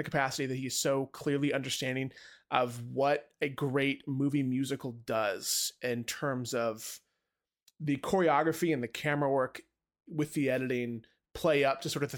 a capacity that he's so clearly understanding of what a great movie musical does in terms of the choreography and the camera work with the editing play up to sort of the